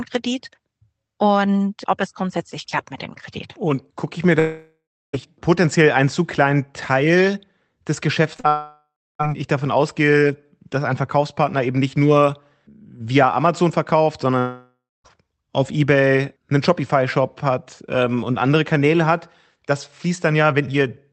Kredit und ob es grundsätzlich klappt mit dem Kredit. Und gucke ich mir da potenziell einen zu kleinen Teil des Geschäfts wenn ich davon ausgehe, dass ein Verkaufspartner eben nicht nur via Amazon verkauft, sondern auf eBay einen Shopify-Shop hat ähm, und andere Kanäle hat. Das fließt dann ja, wenn ihr